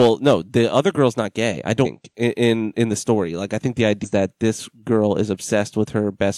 well, no, the other girl's not gay. I don't think in, in, in the story. Like, I think the idea is that this girl is obsessed with her best